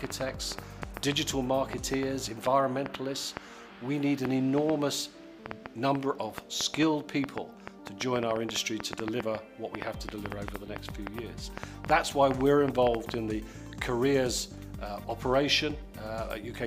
architects, digital marketeers, environmentalists. We need an enormous number of skilled people to join our industry to deliver what we have to deliver over the next few years. That's why we're involved in the careers uh, operation uh, at UK